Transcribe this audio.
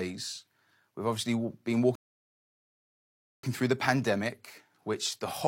days We've obviously been walking through the pandemic, which the whole